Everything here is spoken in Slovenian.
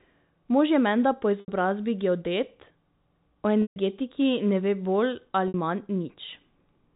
Mož je menda po izobrazbi geodet, o energetiki ne ve bolj ali manj nič.